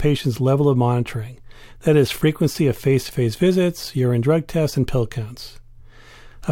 patient's level of monitoring, that is, frequency of face to face visits, urine drug tests, and pill counts. A